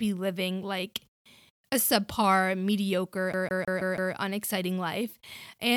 be living like a subpar, mediocre, unexciting life. And